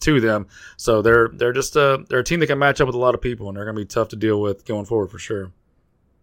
to them. So they're they're just a they're a team that can match up with a lot of people and they're going to be tough to deal with going forward for sure.